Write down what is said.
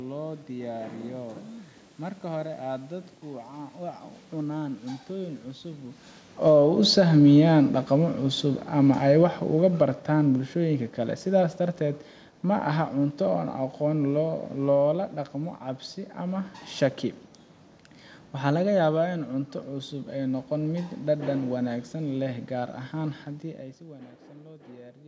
loo diyaariyay. Marka hore, dadku waxay cunaan cuntooyin cusub si ay u sahamiyaan dhaqamo cusub ama ay wax uga bartaan bulshooyinka kale. Sidaas darteed, ma aha in cunto aan la aqoonin loola dhaqmo cabsi ama shaki. Waxaa laga yaabaa in cunto cusub ay noqoto mid dhadhan wanaagsan leh, gaar ahaan haddii si wanaagsan loo diyaariyay